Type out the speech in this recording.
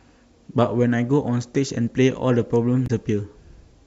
but when I go onstage and play all the problems disappear